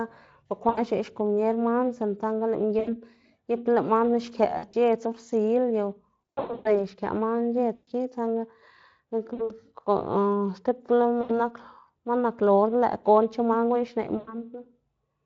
bukwaꞌn xneꞌ xkomier man sinda saꞌnga lëꞌ mginn gibla lëꞌ man knu xkëꞌ c̲h̲edz or sil y or udze xkëꞌ man c̲h̲edz xki saꞌnga nikla stib lo nak man nak lor lëꞌkga gondc̲h̲a man guꞌn xneꞌman knu.